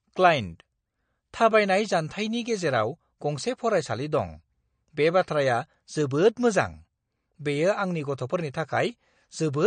Client "थाबायनाय जानथायनि गेजेराव गंसे फरायसालि दं, बे बाथ्राया जोबोद मोजां। बेयो आंनि गथ'फोरनि थाखाय जोबोद